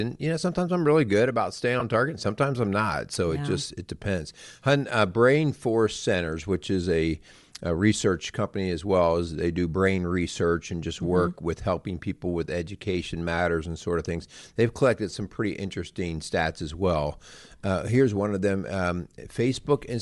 And you know, sometimes I'm really good about staying on target. Sometimes I'm not. So yeah. it just it depends. Hun, uh, Brain Force Centers, which is a, a, research company as well as they do brain research and just mm-hmm. work mm-hmm. with helping people with education matters and sort of things. They've collected some pretty interesting stats as well uh, here's one of them: um, Facebook,